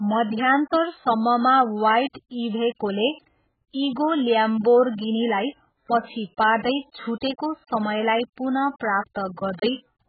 मध्यान्तरसम्ममा white इभेकोले इगो ल्याम्बोर्गिनीलाई पछि पार्दै छुटेको समयलाई पुनः प्राप्त गर्दै